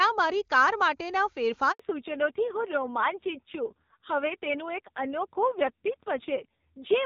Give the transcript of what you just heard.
મારી કાર માટેના ફેરફાર સૂચનોથી હું રોમાંચિત છું. હવે તેનું એક અનોખું વ્યક્તિત્વ છે, જે